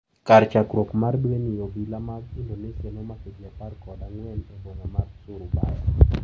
Kar chakruok mar dweni, obila mag Indonesia nomako ji apar kod ang`wen e boma mar Surabaya.